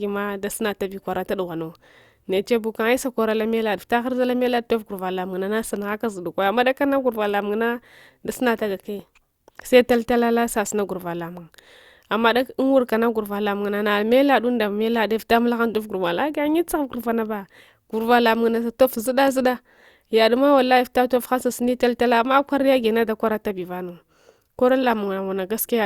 gima da sunalapi kwarata dughwangau nechebuksam ai'sakor lamelad vita ghur za lamelad tof gurva lamung nana nughaka sudukuwa amma kudak anana gurva lamung na dasunata gake sel altala lasasuna gurva lamung amma dakan unwurkana gurva lamungna nameladunda melade vita mamulahan daf gurva lamung agayun na awift sagha gurvanabe gurva lamungna salof zuda zuda yadma wallahi vita tof hang sunnitaltala amma akwari gina kwar alapi vanu konul lamung ngamow na gaskiya